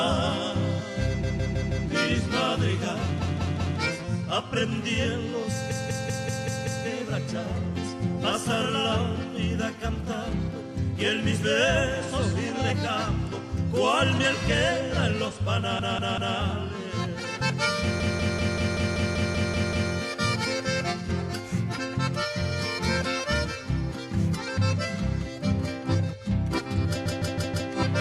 mis madrigales aprendí en los quebrachas pasar la vida cantando y en mis besos ir dejando cual miel que los panales.